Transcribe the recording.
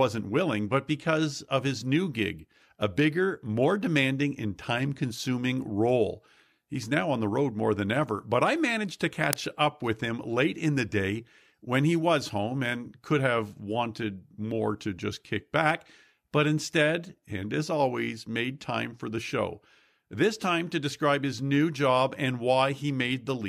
wasn't willing, but because of his new gig, a bigger, more demanding, and time consuming role. He's now on the road more than ever, but I managed to catch up with him late in the day when he was home and could have wanted more to just kick back, but instead, and as always, made time for the show this time to describe his new job and why he made the